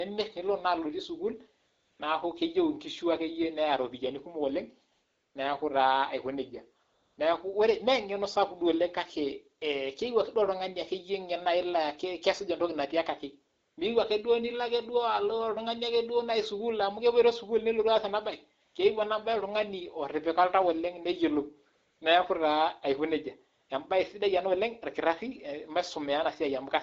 nimir alotie sukul neeku keyiu inkishu akeyie neya ropiani kumok oleng neeku taa aiko nejia, neeku mee engeno duo sapuk kake keyeu akeyie oltungani naaji ngen laa kesuj entoki natiakaki ,meyieu duo naji nilo ake oltungani amu kepwoitoi sukul nilotu aas ena bae ,keyeu ena bae oltungani otipika oltau neyiolou ,neeku taa Aiko nejia embae sidai ena oleng orkitari maisumea ena siai amu